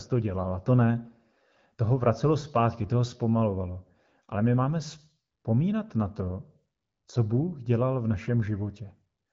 často dělal, a to ne. Toho vracelo zpátky, toho zpomalovalo. Ale my máme vzpomínat na to, co Bůh dělal v našem životě.